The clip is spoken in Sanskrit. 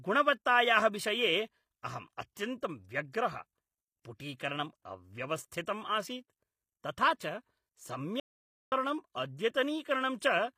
गुणवत्तायाः विषये अहं अत्यन्तं व्यग्रः। पुटीकरणम् अव्यवस्थितम् आसीत्, तथा च सम्यक् अनुसरणं अद्यतनीकरणं च